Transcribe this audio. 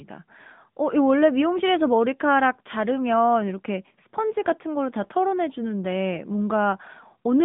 어, 이 원래 미용실에서 머리카락 자르면 이렇게 스펀지 같은 걸로 다 털어내주는데 뭔가 어느